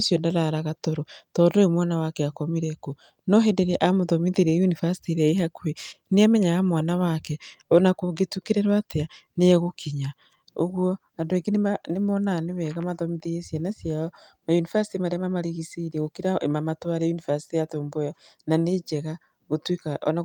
ũcio ndararaga toro tondũ ndoĩ mwana wake akomire kũ. No hĩndĩ ĩrĩa amũthomithĩria yunibacĩtĩ ĩrĩa ĩĩ hakuhĩ nĩ amenyaga mwana wake ona kũngĩtukĩrĩrwo atia nĩ egũkinya. Ũguo andũ aingĩ nĩ monaga nĩ wega mathomithĩrie ciana ciao ma yunibacĩtĩ marĩa mamarigicĩirie gũkĩra mamatũare yunibacĩtĩ ya Tom Mboya, na nĩ njega ona